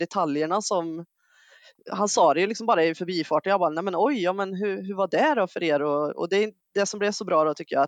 detaljerna som han sa det ju liksom bara i förbifarten. Jag bara, nej men oj, ja, men hur, hur var det då för er? Och, och det, det som blev så bra då tycker jag, att